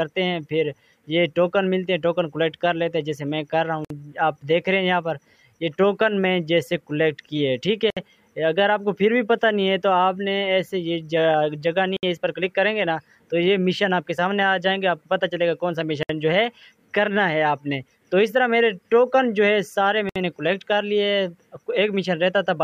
करते हैं फिर ये टोकन मिलते हैं टोकन कलेक्ट कर लेते हैं जैसे मैं कर रहा हूँ आप देख रहे हैं यहाँ पर ये टोकन मैं जैसे कलेक्ट किए ठीक है अगर आपको फिर भी पता नहीं है तो आपने ऐसे ये जगह नहीं है इस पर क्लिक करेंगे ना तो ये मिशन आपके सामने आ जाएंगे आपको पता चलेगा कौन सा मिशन जो है करना है आपने तो इस तरह मेरे टोकन जो है सारे मैंने कलेक्ट कर लिए एक मिशन रहता था